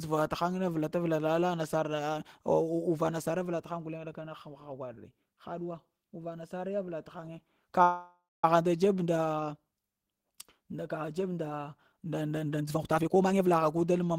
dzəva ta haŋ vəlata-vəlal alla nasar ko uva nasar avla taŋ guleŋ ɗakana haha gwaɗ re haɗu wa uva nasare avla tahaŋe kaha nda dzeb nda nda kagha dzeb nda-nda-nda-nda dzəva hutafe ko maŋge avəlah gu da ləm mak